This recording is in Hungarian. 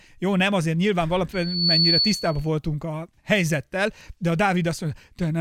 Jó, nem, azért nyilván valamennyire tisztában voltunk a helyzettel, de a Dávid azt mondja, te nem